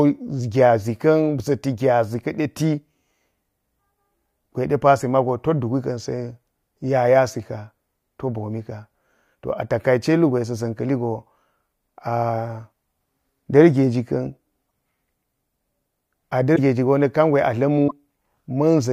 gyaʒi ka̱n za̱ti gyaʒi ka̱de ti, gwe de pa si mago te dugga̱ kan sa̱ ya ya si ka to boo mi ka. To a takai ce inu gwe sa̱ ʒa̱n ka̱li go nda̱r gyeli ka̱n – a nda̱r gyeji go nak kam gwe a dlam wu ma̱n ʒa̱t